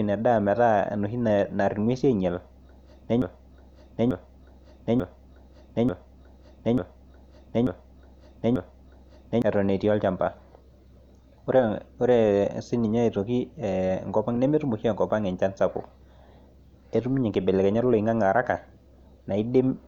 ina daa metaa enoshi naa inguesin ainyal, nenya eton etii olchamba. Ore siininye aitoki nemetum oshi ninye enchan sapuk, ketum ninye nkibelekenyat oloibgange araka naidim